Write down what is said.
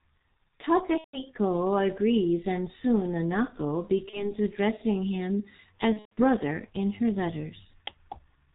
Takehiko agrees, and soon Nanako begins addressing him as "brother" in her letters.